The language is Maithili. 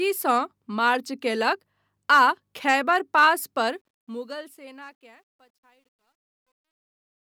तेजीसँ मार्च कयलक आ खैबर पास पर मुगल सेनाकेँ पछाडि कऽ ओकर सफाया